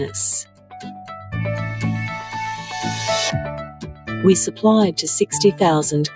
business. We supplied to 60,000